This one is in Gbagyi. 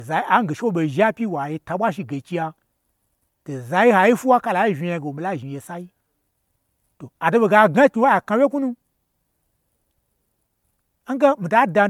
zayi ange che woɓei zha pyi wa ta bwa shi gachiya, to zayi n hayi n fwuwa kula yi unya gewo ɓola zhni yesai, to ato ɓei ge a ɓo gna knyi wo ai knwa wye knwunu, n ge mita dan, n